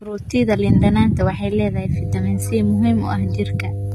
Fruitada liin dhanaanta waxay leedahay fitamiin C muhiim u ah jirka.